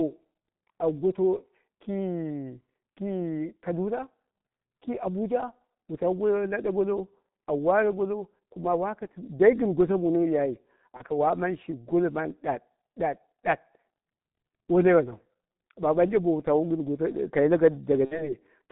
awu goto ki ki kaduna ki abuja wu tawu ba laɗe golo du waare golo dai gɨn goto aka waama shi gola mnai da ɗat ɗat woi leghnau ɓagh ɓanje wowu tawu gɨn goto ka yiloko daga